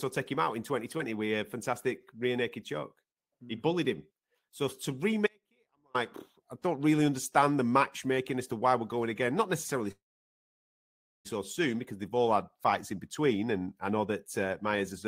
take him out in 2020 with a fantastic rear naked choke. Mm. He hmm. bullied him. So to remake like, I don't really understand the matchmaking as to why we're going again. Not necessarily so soon because they've all had fights in between, and I know that uh, Myers has